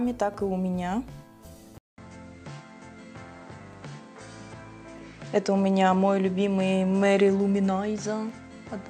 так и у меня. Это у меня мой любимый Мэри Луминайза от